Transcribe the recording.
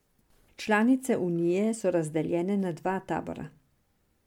Članice unije so razdeljene na dva tabora.